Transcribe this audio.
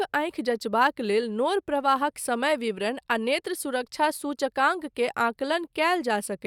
आँखि जञ्चबाक लेल नोर प्रवाहक समय विवरण आ नेत्र सुरक्षा सूचकाङ्क के आंकलन कयल जा